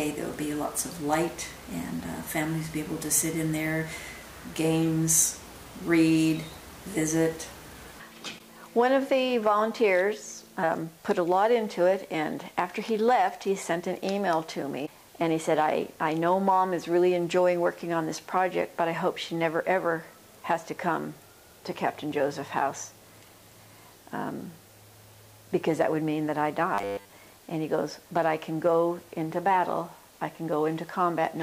there will be lots of light and uh, families will be able to sit in there, games, read, visit. One of the volunteers um, put a lot into it and after he left he sent an email to me and he said, I, I know mom is really enjoying working on this project, but I hope she never ever has to come to Captain Joseph House um, because that would mean that I died. And he goes, But I can go into battle, I can go into combat